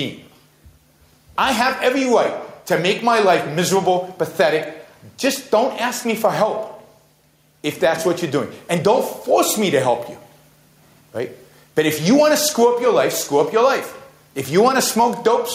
being, I have every right to make my life miserable, pathetic, just don't ask me for help if that's what you're doing. And don't force me to help you. Right? But if you want to screw up your life, screw up your life. If you want to smoke dope,